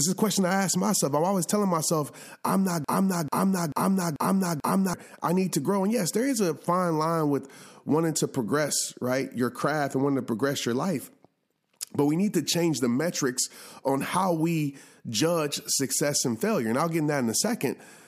this question I ask myself, I'm always telling myself, I'm not I need to grow. And yes, there is a fine line with wanting to progress, right? Your craft and wanting to progress your life. But we need to change the metrics on how we judge success and failure. And I'll get into that in a second.